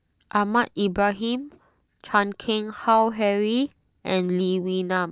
Ahmad Ibrahim Chan Keng Howe Harry and Lee Wee Nam